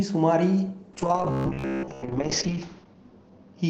Sumari Chia Boon Leong and